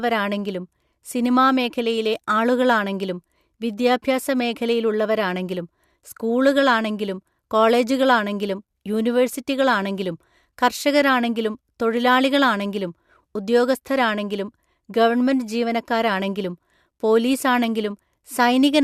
രംഗത്തുള്ളവരാണെങ്കിലും, cinema മേഖലയിലെ ആളുകളാണെങ്കിലും, വിദ്യാഭ്യാസ മേഖലയിലുള്ളവരാണെങ്കിലും, സ്കൂളുകളാണെങ്കിലും, കോളേജുകളാണെങ്കിലും, യൂണിവേഴ്സിറ്റികളാണെങ്കിലും, കർഷകരാണെങ്കിലും, തൊഴിലാളികളാണെങ്കിലും, ഉദ്യോഗസ്ഥരാണെങ്കിലും, ഗവണ്മെന്റ് ജീവനക്കാരാണെങ്കിലും, പോലീസാണെങ്കിലും,